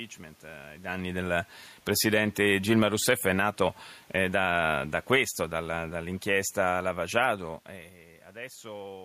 impeachment eh, ai danni del presidente Gilmar Rousseff, è nato eh, da, da, questo, dalla, dall'inchiesta Lavagiado e adesso